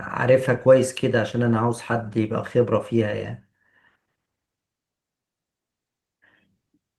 عارفها كويس كده عشان انا عاوز حد يبقى خبره فيها يعني